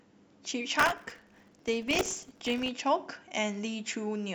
Checha Davies Jimmy Chok and Lee Choo